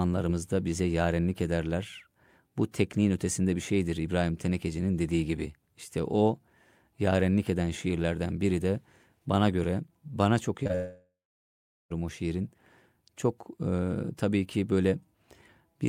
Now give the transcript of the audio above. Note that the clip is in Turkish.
zamanlarımızda bize yarenlik ederler. Bu tekniğin ötesinde bir şeydir İbrahim Tenekeci'nin dediği gibi. İşte o yarenlik eden şiirlerden biri de bana göre bana çok yarenlik o şiirin. Çok e, tabii ki böyle